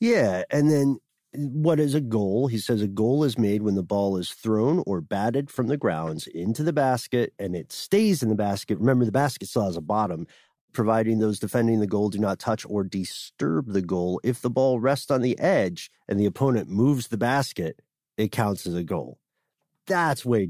Yeah, and then what is a goal? He says a goal is made when the ball is thrown or batted from the grounds into the basket and it stays in the basket. Remember, the basket still has a bottom, providing those defending the goal do not touch or disturb the goal. If the ball rests on the edge and the opponent moves the basket, it counts as a goal. That's way